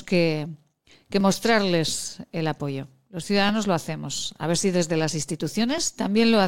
que, que mostrarles el apoyo. Los ciudadanos lo hacemos. A ver si desde las instituciones también lo